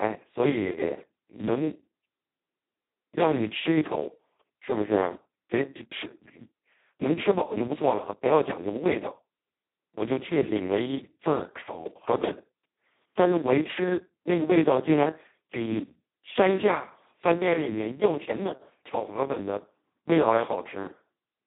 来，所以能让你吃一口，是不是？别吃，能吃饱就不错了，不要讲究味道。我就去领了一份儿炒河粉，但是我一吃那个味道竟然比山下饭店里面要钱的炒河粉的味道还好吃。